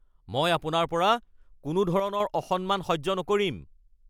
মই আপোনাৰ পৰা কোনো ধৰণৰ অসন্মান সহ্য নকৰিম